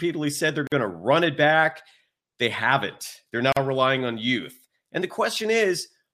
repeatedly said they're going to run it back. They haven't. They're now relying on youth. And the question is,